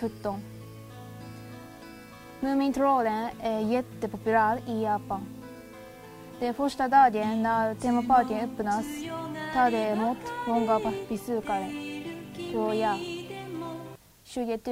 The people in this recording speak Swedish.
Mumintrollen är jättepopulär i Japan. Den första dagen när temaparken öppnas tar det emot många besökare. Tror jag. 20